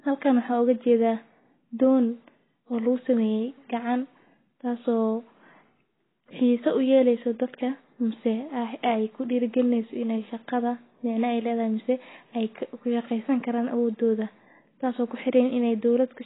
Halkan waxan oga jeda don oo lagu sameye lacag tas oo dadka ku xireyso in ee dowlada